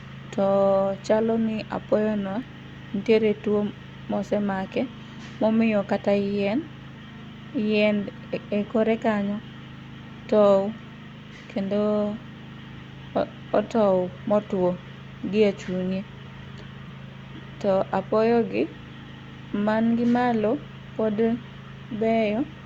to chaloni apoyono ntiere tuo mosemake momiyo kata yien ekorekanyo towo kendo otou motuo gi echunye. To apoyogi mangi malo pod beyo